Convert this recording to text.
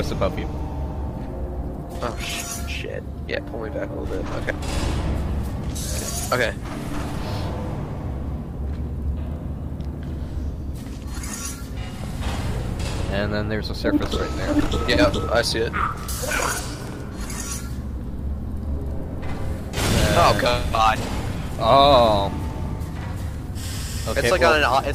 above you. Oh, shit. Yeah, pull me back a little bit. Okay. Okay. And then there's a surface right there. Yeah, I see it. And... Uh, oh god. Oh. Okay, it's like well... on an